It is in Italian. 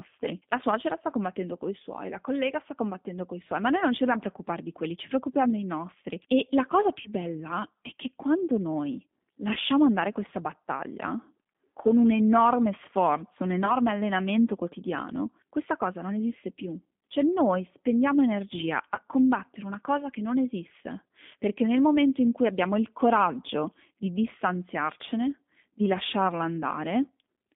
mostri. La suocera sta combattendo con i suoi, la collega sta combattendo con i suoi, ma noi non ci dobbiamo preoccupare di quelli, ci preoccupiamo dei nostri. E la cosa più bella è che quando noi lasciamo andare questa battaglia con un enorme sforzo, un enorme allenamento quotidiano, questa cosa non esiste più. Cioè noi spendiamo energia a combattere una cosa che non esiste, perché nel momento in cui abbiamo il coraggio di distanziarcene, di lasciarla andare,